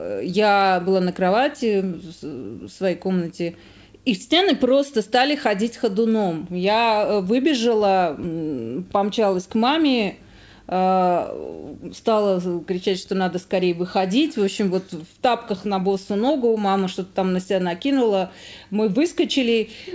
Я была на кровати в своей комнате, и стены просто стали ходить ходуном. Я э, выбежала, помчалась к маме, э, стала кричать, что надо скорее выходить. В общем, вот в тапках на босу ногу, мама что-то там на себя накинула. Мы выскочили,